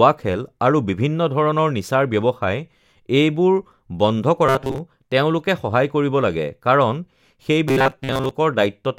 খেল আৰু বিভিন্ন ধৰণৰ নিচাৰ ব্যৱসায় এইবোৰ বন্ধ কৰাতো তেওঁলোকে সহায় কৰিব লাগে কাৰণ সেইবিলাক তেওঁলোকৰ দায়িত্বতে